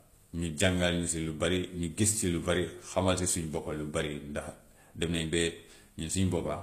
ñu jàngal ñu si lu bari, ñu gis si lu bari, xamal si suñu boppa lu bari, ndax dem nañu ba ñun suñu boppa